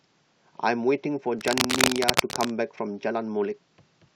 I am waiting for Janiyah to come back from Jalan Molek